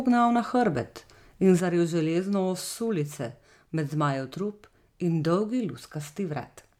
pognal na hrbet in zaril železno ost sulice med zmajev trup in dolgi luskasti vrat.